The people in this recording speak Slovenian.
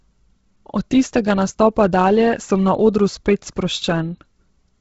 Od tistega nastopa dalje sem na odru spet sproščen.